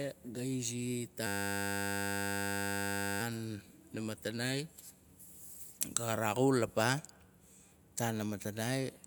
gaizi namatanai, ga raxul apa, ita namatanai